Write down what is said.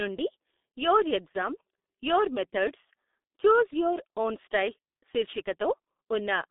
నుండి your exam, your methods, choose your own style శీర్షికతో ఉన్న